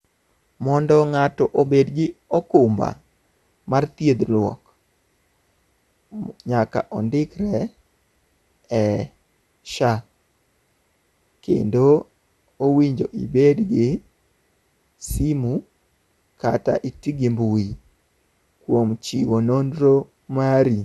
Mondo ng'ato obed gi okumba mar thiedhruok, nyaka ondikre e SHA kendo owinjo ibed gi simu kata iti gi mbui kuom chiwo nonro mari